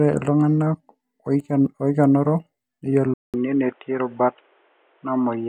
ore toltunganak oikenoro meyiolounoi enetii rubat namoyia